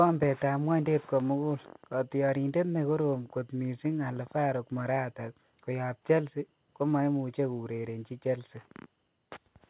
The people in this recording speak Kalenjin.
Kigombet ap ngwondet komugul: Kotiorindet negorom kot missing alavaro Morata koyap chelsea komoimuche kourerencji Chelsea.